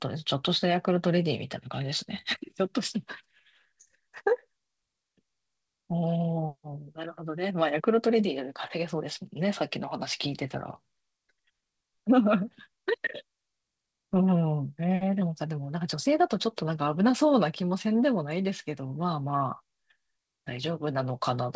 とね、ちょっとしたヤクルトレディーみたいな感じですね。ちょっとした。おー、なるほどね。まあヤクルトレディーより稼げそうですもんね。さっきの話聞いてたら。うん。えー、でもさ、でもなんか女性だとちょっとなんか危なそうな気もせんでもないですけど、まあまあ、大丈夫なのかな